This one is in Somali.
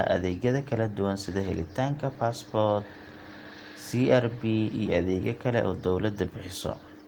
adeegyada kala duwan sida helitaanka Passport, CRB iyo adeegyo kale oo dowladda bixiso.